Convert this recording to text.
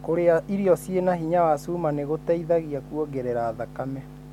Kũrĩa irio cĩina hinya wa cuma nĩgũteithagia kuongerera thakame.